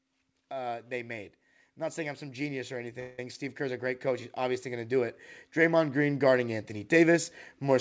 uh, they made. I'm not saying I'm some genius or anything. Steve Kerr's a great coach. He's obviously going to do it. Draymond Green guarding Anthony Davis. More Steph Curry